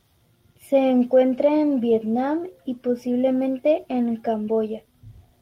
Se encuentra en el Vietnam y, posiblemente, en Camboya.